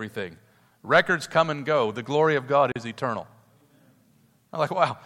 everything. Records come and go, the glory of God is eternal. I'm like, wow,